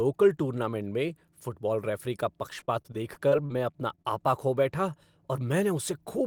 local tournament में football referee का पक्षपात देखकर मैं अपना आपा खो बैठा और मैंने उसे खूब